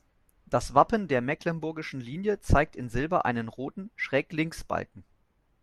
Das Wappen der mecklenburgischen Linie zeigt in Silber einen roten Schräglinksbalken.